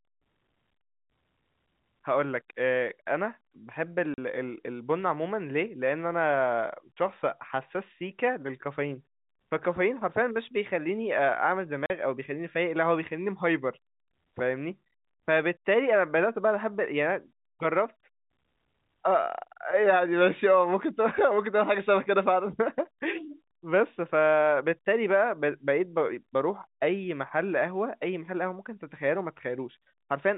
هقول لك آه، انا بحب ال- ال- البن عموما ليه لان انا شخص حساس سيكا للكافيين فالكافيين حرفيا مش بيخليني آه، اعمل دماغ او بيخليني فايق لا هو بيخليني مهايبر فاهمني فبالتالي انا بدات بقى احب يعني أنا جربت آه يعني ماشي اه ممكن ت- ممكن تعمل حاجة شبه كده فعلا بس فبالتالي بقى ب- بقيت ب- بروح أي محل قهوة أي محل قهوة ممكن تتخيله ما تتخيلوش حرفيا